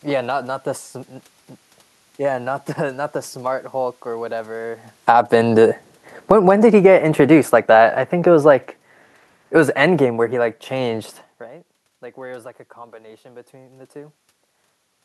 Yeah, not not this. Yeah, not the not the Smart Hulk or whatever happened. When when did he get introduced like that? I think it was like it was Endgame where he like changed, right? Like where it was like a combination between the 2